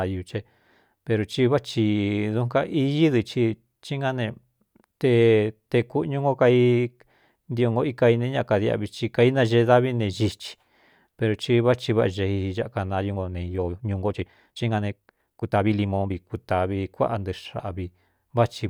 ce pero ti vá thi dun ka iñí dɨxi i ná ne te te kūꞌñu ngo kai ntiuꞌungo i kaine ñaꞌa kadiꞌví i kaínañee daví ne gítsi pero ti vá thi váꞌa xejii aꞌa kanariú no ne ñūꞌngo che í na né kutāví limon vi kutāvi kuáꞌá ntɨꞌɨ xáꞌvi vá thi